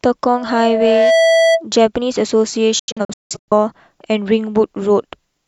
Tekong Highway Japanese Association of Singapore and Ringwood Road